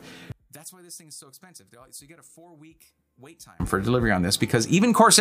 That's why this thing is so expensive. All, so you get a four week wait time for delivery on this because even Corsair,